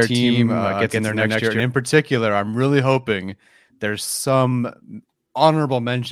team uh, gets in there next year. And in particular, I'm really hoping there's some honorable mention